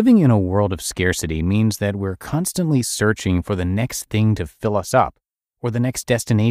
Living in a world of scarcity means that we're constantly searching for the next thing to fill us up, or the next destination